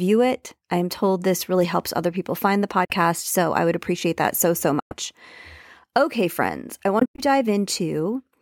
review it. I am told this really helps other people find the podcast, so I would appreciate that so, so much. Okay, friends, I want to dive into